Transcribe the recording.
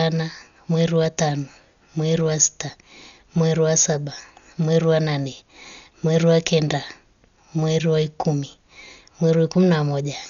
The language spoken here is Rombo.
kaana. mweru wa tano. mweru wa sita. mweru wa saba. mweru wa kenda. mweru wa ikumi. mweri wa ikumi na moja.